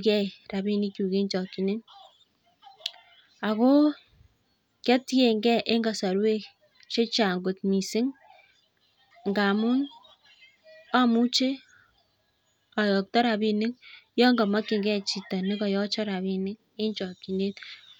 rabinikyuk en chokinet. Ago kioteinge en kasarwek che chang kot mising ngamun amuche oyokto rabinik yon komokinge chito ne koyochon rabinik en chokinet